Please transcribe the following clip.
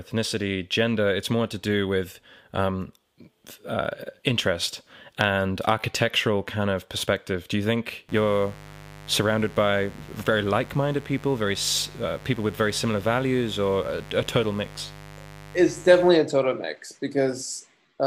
ethnicity, gender. It's more to do with um, uh, interest and architectural kind of perspective. Do you think you're surrounded by very like-minded people, very uh, people with very similar values, or a, a, total mix? It's definitely a total mix because